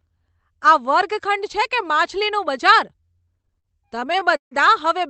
આ વર્ગખંડ છે કે માછલીનું બજાર? તમે બધા હવે